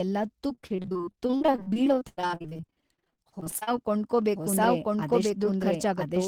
ಎಲ್ಲ ತುಕ್ಕ್ ಹಿಡ್ದು ತುಂಡಾಗ್‌ ಬೀಳೋ ಥರ ಆಗಿವೆ. ಹೊಸಾವ್ ಕೊಂಡ್ಕೊಬೇಕೂಂದ್ರೆ ಅದೆಷ್ಟ್‌ ದುಡ್ಡ್ ಖರ್ಚಾಗತ್ತೋ ಏನೋ.